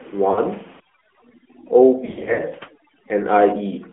one O B S and I E